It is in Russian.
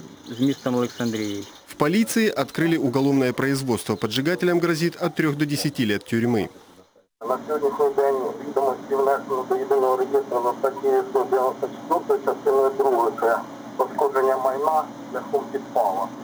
з містом Олександрії. В поліції відкрили уголовное производство. Поджигателям грозит от 3 до 10 лет тюрьмы. На сьогоднішній день відомості внесено до єдиного реєстру за статтею 194 частиною 2 це пошкодження майна шляхом підпала.